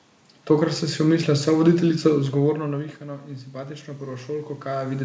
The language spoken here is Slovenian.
Tokrat sta si umislila sovoditeljico, zgovorno, navihano in simpatično prvošolko Kajo Videtič